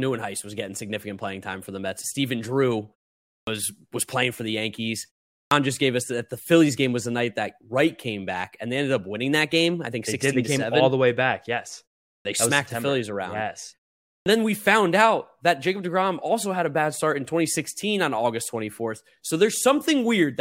Nieuwenhuis was getting significant playing time for the Mets. Stephen Drew was was playing for the Yankees. John just gave us that the Phillies game was the night that Wright came back, and they ended up winning that game. I think they did. They came 7. all the way back. Yes, they smacked the Phillies around. Yes. then we found out that Jacob DeGrom also had a bad start in 2016 on August 24th. So there's something weird